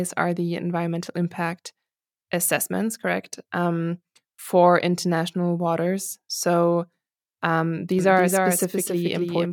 are the environmental impact assessments, correct, um, for international waters. So um, these are specifically important